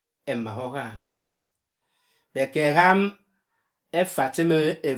emmaa' kor oham, but ke oham effa cho omo osima